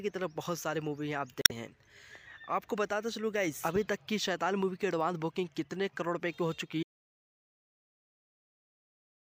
की तरफ बहुत सारे मूवी हैं आप हैं आपको बताते चलूँगा गाइस अभी तक की शैतान मूवी की एडवांस बुकिंग कितने करोड़ रुपए की हो चुकी चलते